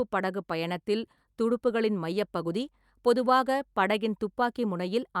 படகுப் பயணத்தில், துடுப்புகளின் மையப்பகுதி பொதுவாக படகின் துப்பாக்கி முனையில்